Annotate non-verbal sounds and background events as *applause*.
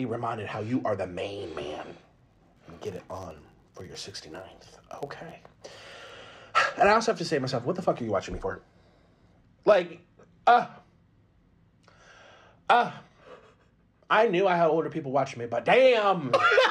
reminded how you are the main man. Get it on for your 69th. Okay. And I also have to say to myself, what the fuck are you watching me for? Like, uh, uh, I knew I had older people watching me, but damn. *laughs*